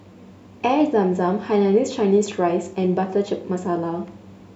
Air Zam Zam Hainanese Chicken Rice and butter chip masala